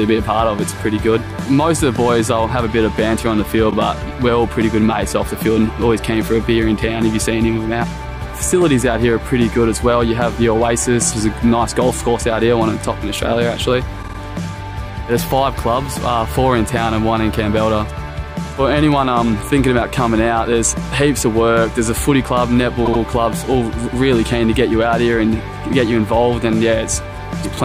be a part of. It's pretty good. Most of the boys, I'll have a bit of banter on the field, but we're all pretty good mates off the field and always came for a beer in town if you see them out. Facilities out here are pretty good as well. You have the Oasis, there's a nice golf course out here, one on top in Australia actually. There's five clubs, uh, four in town and one in Kambalda. For anyone um, thinking about coming out, there's heaps of work. There's a footy club, netball clubs, all really keen to get you out here and get you involved. And yeah, it's there's